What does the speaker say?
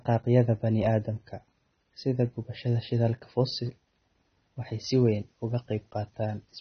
Dhaqdhaqaaqyada bani'aadamka, sida gubashada shidaalka fosil, waxay si weyn uga qaybqaataan